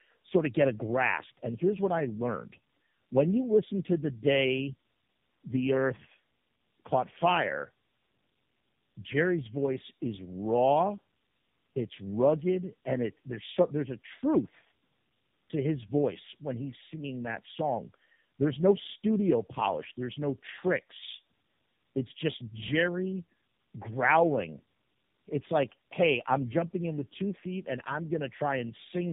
sort of get a grasp. And here's what I learned when you listen to the day the earth caught fire, Jerry's voice is raw, it's rugged, and it's there's so, there's a truth to his voice when he's singing that song. There's no studio polish, there's no tricks. It's just Jerry growling. It's like, hey, I'm jumping in with two feet and I'm going to try and sing